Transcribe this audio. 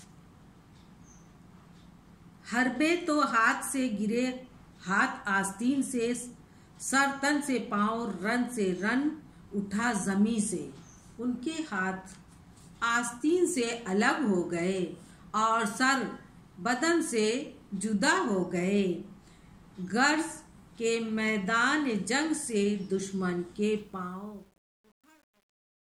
हरबे तो हाथ से गिरे हाथ आस्तीन से सर तन से पाँव रन से रन उठा जमी से उनके हाथ आस्तीन से अलग हो गए और सर बदन से जुदा हो गए गर्ज के मैदान जंग से दुश्मन के पांव उखड़ गए